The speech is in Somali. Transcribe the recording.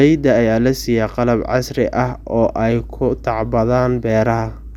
ayaa la siiyay qalab casri ah oo ay ku tacbadaan beeraha.